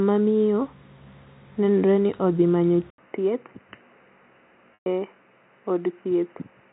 miyo nenore ni odhi manyo thieth e od thieth.